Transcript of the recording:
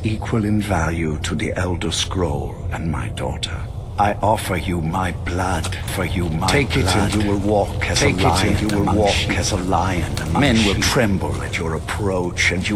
equal in value to the Elder Scroll and my daughter. I offer you my blood. Take it and you will walk as a lion among sheep. Men will tremble at your approach, and you